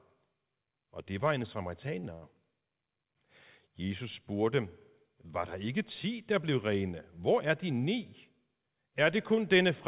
Og det var en samaritaner. Jesus spurgte, var der ikke ti, der blev rene? Hvor er de ni? Er det kun denne